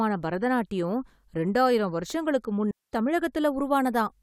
பரதநாட்டியம் ரெண்டாயிரம் வருஷங்களுக்கு முன்னே தமிழகத்துல உருவானதாம்...!